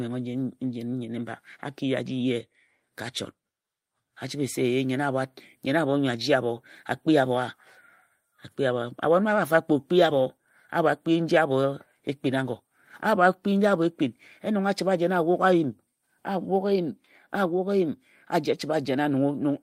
jen a ki ji a ji ye ka achot a chibhe se e nnyen abho nnyo a ji abho a kpii abho a?a kpii abho a?abhon mma mfa-mfa kpe o kpii abho. abho a kpi nji abho ekpin ago abho a kpi nji abho ekpin. yen nong a chibhe a jena a wok eyim. a wok eyim. a wok eyim. a chibhe a jena nong